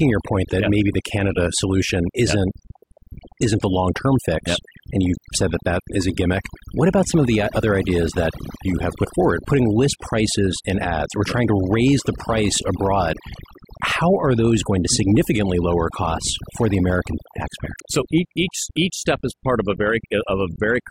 your point that yeah. maybe the Canada solution isn't. Yeah isn't the long term fix, and you've said that that is a gimmick. What about some of the uh, other ideas that you have put forward? Putting list prices in ads or trying to raise the price abroad how are those going to significantly lower costs for the American taxpayer? So each, each step is part of a very of a very